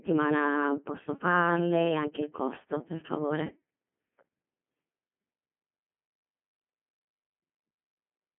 settimana posso farle e anche il costo, per favore.